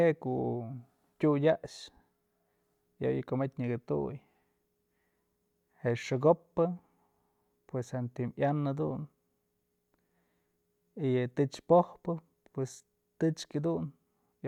je'e ku'u tyuy dyaxë ayo'oy komatyë nyaka tuy, je'e xëkopë pues jantën yan jadun y yë tëch pojpë pues tëchk yëdun